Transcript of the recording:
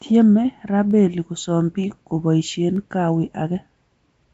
Tieme Rabelli Kosom biik koboishe kawi age